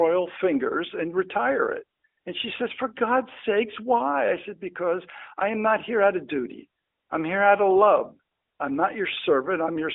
royal fingers and retire it. And she says, For God's sakes, why? I said, Because I am not here out of duty. I'm here out of love. I'm not your servant. I'm your